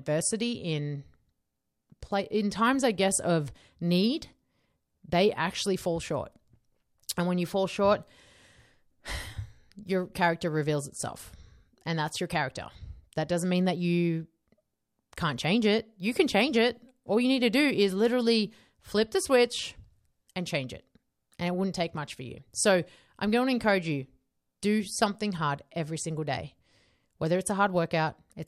adversity, in play in times, I guess, of need, they actually fall short. And when you fall short, your character reveals itself. And that's your character. That doesn't mean that you can't change it. You can change it. All you need to do is literally flip the switch and change it. And it wouldn't take much for you. So I'm going to encourage you do something hard every single day. Whether it's a hard workout, it's